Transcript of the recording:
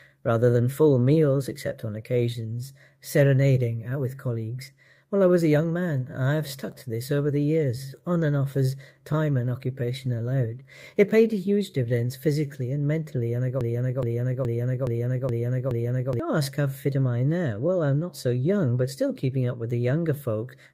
rather than full meals, except on occasions, serenading out with colleagues. While I was a young man, I have stuck to this over the years, on and off as time and occupation allowed. It paid huge dividends physically and mentally, and I got you ask how fit am I now? Well, I'm not so young, but still keeping up with the younger folk,